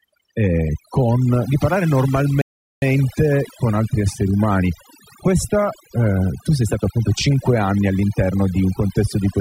eh, con, di parlare normalmente con altri esseri umani. Questa, eh, tu sei stato appunto 5 anni all'interno di un contesto di